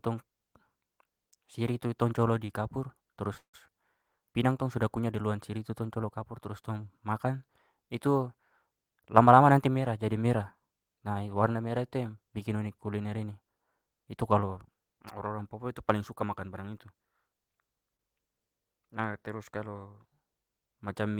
tong- sirih itu tong colo di kapur trus, pinang tong sudah kunya duluan, sirih tu tong colo kapur trus tong makan itu lama-lama nanti merah- jadi merah, nah, warna merah itu yang bikin unik kuliner ini. Itu kalo orang-orang papua itu paling suka makan barang itu. Nah, terus kalo macam